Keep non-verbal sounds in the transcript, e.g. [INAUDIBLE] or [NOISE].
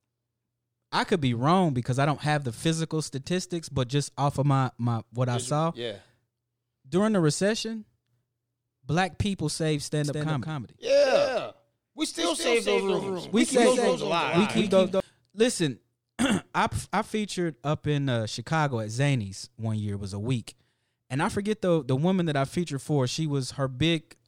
I could be wrong because I don't have the physical statistics, but just off of my my what I saw. Yeah. During the recession, black people saved stand up comedy. Yeah. We still save those rooms. We, we keep save, those rooms alive. We man. keep those. Listen, [CLEARS THROAT] I I featured up in uh, Chicago at Zany's one year. It was a week, and I forget the the woman that I featured for. She was her big